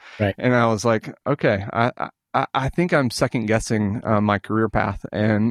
Right. And I was like, okay, I, I I think I'm second guessing uh, my career path, and